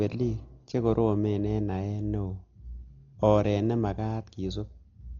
che koromen ak naet neo oret nemakat kisup